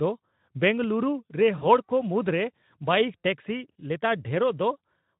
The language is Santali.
ᱵᱮᱝᱜᱟᱞᱩᱨᱩ ᱨᱮ ᱦᱚᱲ ᱠᱚ ᱢᱩᱫᱽᱨᱮ ᱵᱟᱭᱤᱠ ᱴᱮᱠᱥᱤ ᱞᱮᱛᱟᱲ ᱰᱷᱮᱨᱚᱜ ᱫᱚ